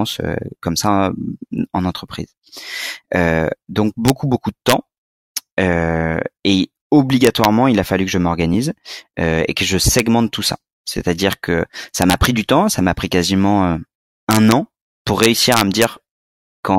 comme ça en entreprise. donc beaucoup beaucoup de temps. et obligatoirement, il a fallu que je m'organise euh, et que je segmente tout ça. C'est-à-dire que ça m'a pris du temps, ça m'a pris quasiment un an pour réussir à me dire